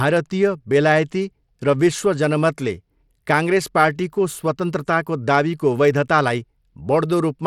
भारतीय, बेलायती र विश्व जनमतले काङ्ग्रेस पार्टीको स्वतन्त्रताको दावीको वैधतालाई बढ्दो रूपमा